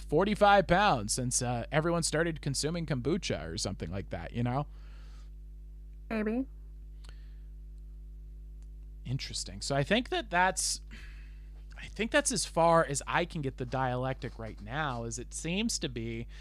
45 pounds since uh, everyone started consuming kombucha or something like that, you know? Maybe. Interesting. So I think that that's I think that's as far as I can get the dialectic right now is it seems to be